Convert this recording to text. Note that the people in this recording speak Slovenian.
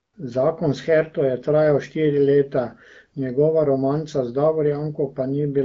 Zakon s Herto je trajal štiri leta, njegova romanca z Davorjanko pa ni